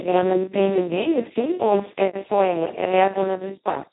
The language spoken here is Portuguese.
ela não tem ninguém, assim, ou é é só ela? Ela é a dona do espaço?